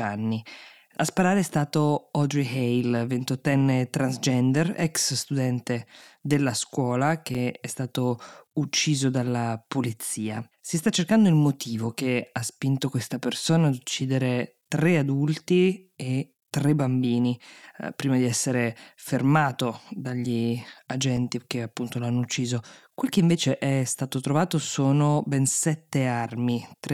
anni. A sparare è stato Audrey Hale, 28enne transgender, ex studente della scuola, che è stato ucciso dalla polizia. Si sta cercando il motivo che ha spinto questa persona ad uccidere tre adulti e tre bambini eh, prima di essere fermato dagli agenti che appunto l'hanno ucciso. Quel che invece è stato trovato sono ben sette armi, tre